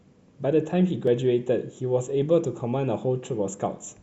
by the time he graduated he was able to command a whole troop of scouts